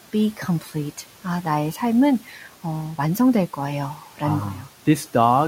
be complete 아, 나의 삶은 어, 완성될 거예요. 라는 거예요. This dog,